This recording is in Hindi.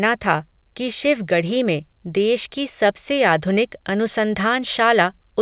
था, कि शिवगढ़ी में, देश की सबसे आधुनिक अनुसन्धान शाला,